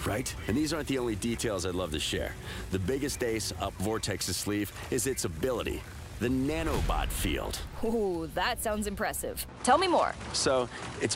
right? And these aren't the only details I'd love to share. The biggest ace up Vortex's sleeve is its ability, the nanobot field. Ooh, that sounds impressive. Tell me more. So, it's